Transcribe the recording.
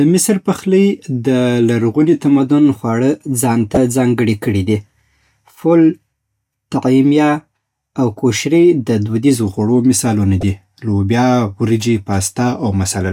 مصر پخلی د لرغوني تمدن خواړه ځان ته ځانګړي کړي دي. فول، تعمیا او کوشري د دودیزو خوړو مثالونه دي. لوبیا، وريجې، پاستا او